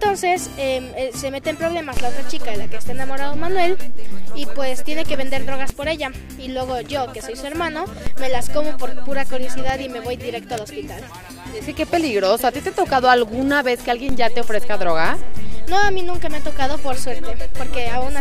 Entonces em, eh, se mete en problemas la otra chica de la que está enamorado Manuel y pues tiene que vender drogas por ella. Y luego yo, que soy su hermano, me las como por pura curiosidad y me voy directo al hospital. Dice que peligroso. ¿A ti te ha tocado alguna vez que alguien ya te ofrezca droga? No, a mí nunca me ha tocado, por suerte, porque aún